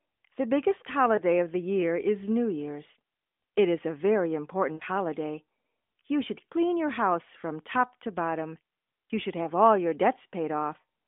the biggest holiday of the year is New Year's. It is a very important holiday. You should clean your house from top to bottom. You should have all your debts paid off.